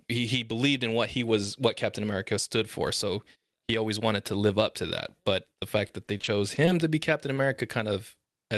he he believed in what he was what Captain America stood for. So he always wanted to live up to that. But the fact that they chose him to be Captain America kind of